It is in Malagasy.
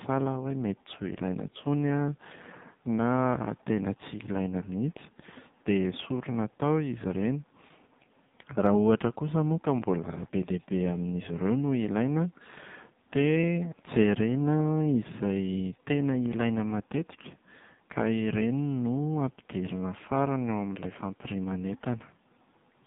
hoe mety tsy ho ilaina intsony an na tena tsy ilaina mihitsy dia esorina tao izy ireny. Raha ohatra kosa moa ka mbola be dia be amin’izy ireo no ilaina an dia jerena izay tena ilaina matetika ka ireny no ampidirina farany ao amin’ilay fampiriman’entana.